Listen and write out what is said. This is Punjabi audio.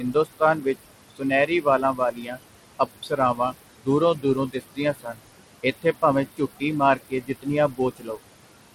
ਹਿੰਦੁਸਤਾਨ ਵਿਚ ਸੁਨਹਿਰੀ ਵਾਲਾਂ ਵਾਲੀਆਂ ਅਪਸਰਾਵਾਂ ਦੂਰੋਂ-ਦੂਰੋਂ ਦਿਸਦੀਆਂ ਸਨ, ਇਥੇ ਭਾਵੇਂ ਝੁੱਟੀ ਮਾਰ ਕੇ ਜਿਤਨੀਆਂ ਬੋਚ ਲਓ.